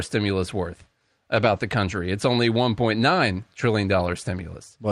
stimulus worth about the country. It's only 1.9 trillion dollar stimulus. Well,